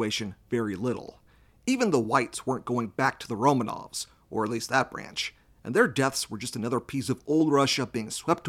situation very little. Even the whites weren't going back to the Romanovs, or at least that branch, and their deaths were just another piece of old Russia being swept